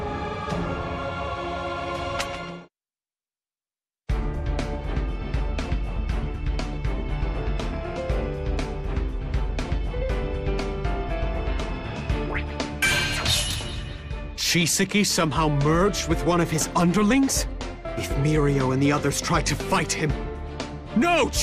Chisaki somehow merged with one of his underlings? If Mirio and the others try to fight him... No,